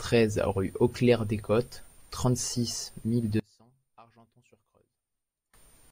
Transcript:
rue Auclert-Descôttes, trente-six mille deux cents Argenton-sur-Creuse